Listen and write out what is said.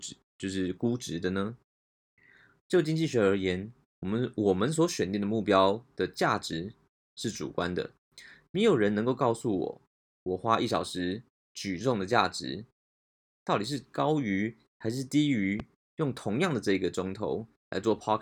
值，就是估值的呢？就经济学而言，我们我们所选定的目标的价值是主观的，没有人能够告诉我，我花一小时举重的价值。到底是高于还是低于用同样的这个钟头来做 podcast